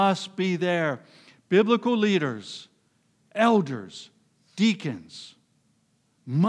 must be there. Biblical leaders, elders, deacons